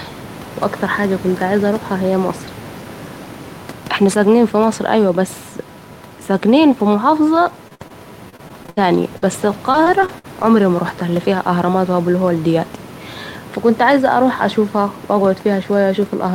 وأكتر حاجة كنت عايزة أروحها هي مصر. احنا ساكنين في مصر ايوة ، بس ساكنين في محافظة تانيه بس القاهره الي فيها الاهرامات و ابو الهول دياتي عمري ما رحتها كنت عايزة أشوفها، وأقعد فيها، وأشوف